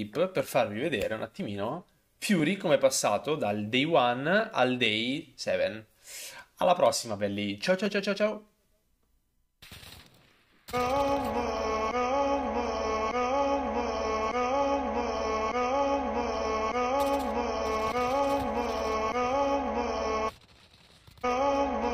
clip per farvi vedere un attimino Fury come è passato dal day 1 al day 7. Alla prossima belli, ciao ciao ciao ciao ciao! Oh,